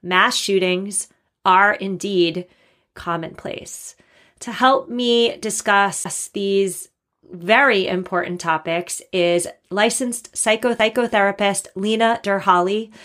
mass shootings are indeed commonplace. To help me discuss these very important topics is licensed psychotherapist Lena Derhally.